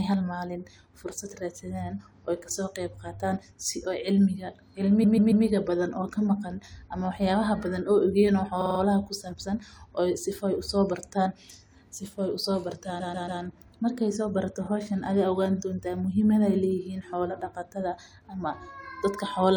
halmanin fursad radsadhan oy kasoqeybqatan sida cilmiga badan oo kamaqan, waxyaba badan oy ogen oo xola kusabsan oo sifudud uso bartan, markas sobarato howshan adha ogani donta muhimada ay lehyin xola daqatadha ama dadka xola